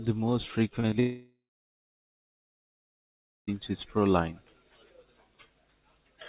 The most frequently proteins is proline.